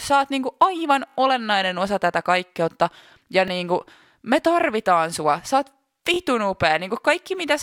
sä oot niinku aivan olennainen osa tätä kaikkeutta, ja niin kuin me tarvitaan sua. Sä oot vitun upea. kuin niinku kaikki, mitä